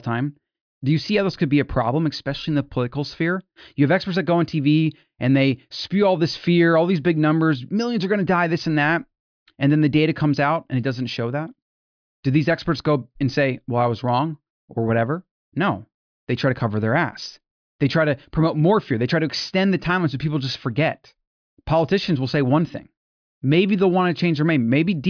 the time. Do you see how this could be a problem, especially in the political sphere? You have experts that go on TV and they spew all this fear, all these big numbers, millions are going to die, this and that. And then the data comes out and it doesn't show that. Do these experts go and say, well, I was wrong or whatever? No, they try to cover their ass. They try to promote more fear. They try to extend the timeline so people just forget. Politicians will say one thing. Maybe they'll want to change their name. Maybe